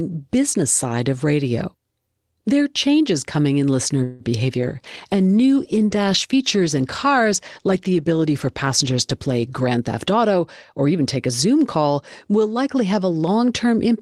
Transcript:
business side of radio. There are changes coming in listener behavior, and new in dash features in cars, like the ability for passengers to play Grand Theft Auto or even take a Zoom call, will likely have a long term